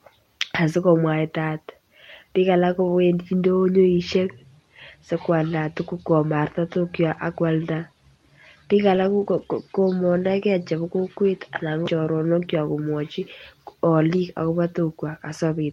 asi komwaitat bik alak kobendi ndonyoisiek asi koalda komarta tuguk koalda bik alak ko mondoi ge chebo kokwet anan choronokwak komwochi alik akobo tugukwak asikobit